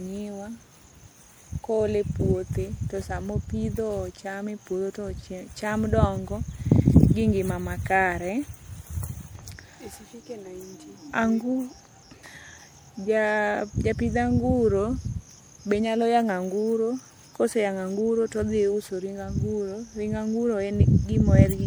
manyiwa koole puothe. To samopidho cham e puodho to cham dongo gi ngima ma kare. Japidh anguro be nyalo yang'anguro koseyang'anguro todhi uso ring anguro. Ring anguro en gimoher gi